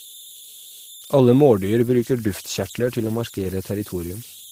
Alle mårdyr bruker duftkjertler til å markere territorium.